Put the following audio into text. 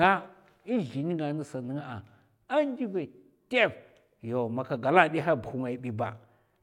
ka in zlèn nènga ngasa nènga a, a ndva tèf yaw man ka gala bi hab buh ngai bi ba,